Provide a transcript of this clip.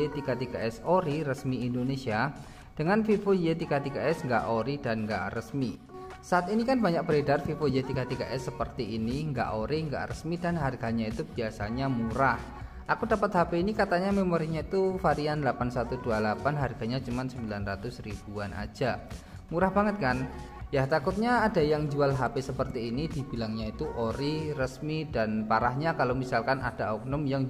Y33s ori resmi Indonesia Dengan Vivo Y33s nggak ori dan nggak resmi Saat ini kan banyak beredar Vivo Y33s seperti ini nggak ori, nggak resmi dan harganya itu biasanya murah Aku dapat HP ini katanya memorinya itu varian 8128 harganya cuma 900 ribuan aja Murah banget kan? Ya takutnya ada yang jual HP seperti ini dibilangnya itu ori resmi dan parahnya kalau misalkan ada oknum yang